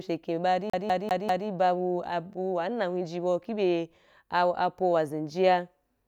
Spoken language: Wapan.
fyeke ba riba bu bu’a nnɛ wenji ba ibe apon wa zinji’a,